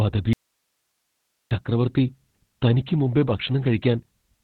വധഭീഷണി ചക്രവർത്തി തനിക്ക് മുമ്പേ ഭക്ഷണം കഴിക്കാൻ